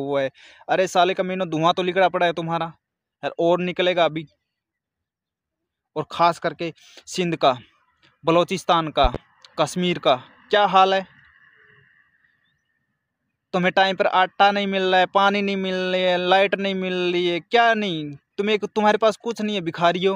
वो है अरे साले का महीना धुआं तो निकला पड़ा है तुम्हारा यार और निकलेगा अभी और ख़ास करके सिंध का बलोचिस्तान का कश्मीर का क्या हाल है तुम्हें टाइम पर आटा नहीं मिल रहा है पानी नहीं मिल रही है लाइट नहीं मिल रही है क्या नहीं तुम्हें तुम्हारे पास कुछ नहीं है भिखारी हो